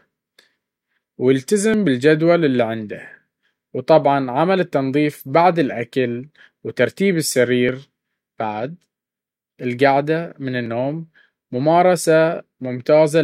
ويلتزم بالجدول اللي عنده, وطبعا عمل التنظيف بعد الأكل وترتيب السرير بعد القعدة من النوم ممارية ممتازة